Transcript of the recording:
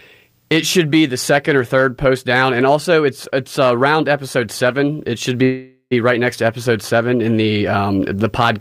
it should be the second or third post down. And also, it's it's around uh, episode seven. It should be right next to episode seven in the um, the podcast